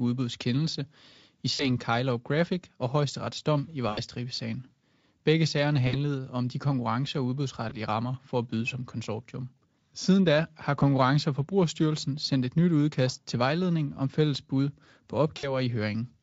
udbudskendelse i Kylo Graphic og højesterets dom i Vejstribe-sagen. Begge sagerne handlede om de konkurrence- og udbudsretlige rammer for at byde som konsortium. Siden da har Konkurrence- og Forbrugerstyrelsen sendt et nyt udkast til vejledning om fælles bud på opgaver i høringen.